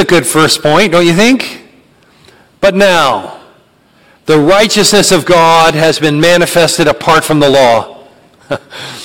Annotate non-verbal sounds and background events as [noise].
good first point, don't you think? But now, the righteousness of God has been manifested apart from the law. [laughs]